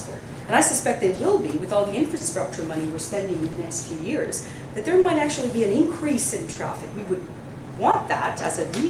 And I suspect they will be with all the infrastructure money we're spending in the next few years, that there might actually be an increase in traffic. We would want that as a